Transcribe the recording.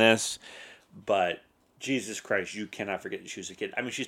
this, but Jesus Christ, you cannot forget that she was a kid. I mean, she's